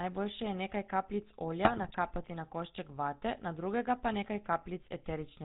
Najboljše je nekaj kapljic olja nakapati na košček vate, na drugega pa nekaj kapljic eteričnega